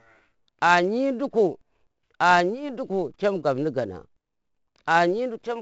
a nyi dukku anyi dukku chem gap ni gana chem